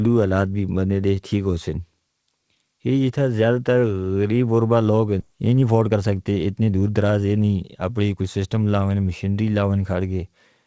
علاد بھی بندے دیٹھ ٹھیک ہو سن۔ یہ جتھا زیادہ تر غریب اربا لوگ ہیں۔ یہ نہیں کر سکتے اتنی دور دراز ہیں۔ اپنے کوئی سسٹم لاؤں ہیں مشینری لاؤں ہیں کھڑ گے۔